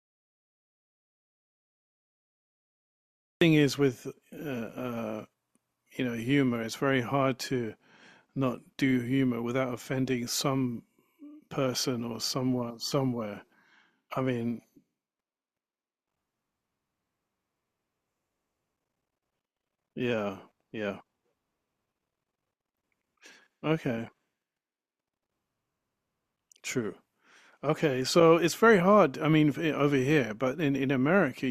thing is with uh, uh, you know humor, it's very hard to not do humor without offending some person or someone somewhere. I mean, yeah, yeah. Okay, true. Okay, so it's very hard. I mean, f- over here, but in in America,